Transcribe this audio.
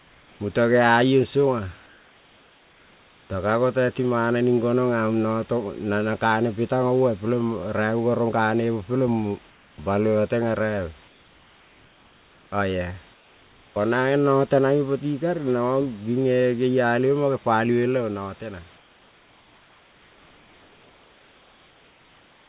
muta gea iong song-a kai gotai ting mana ning gonong-a na-a tong na nang ka-nempe tang omo-a peleng raivonga rong gane mo peleng mo balvema teng-a raive, oia ko-na-e nanga tenang ipo ti kari nanga ginge geialive mo gepalive le-ong nanga tenang, nanga tenang mange mambakel tento to-ne,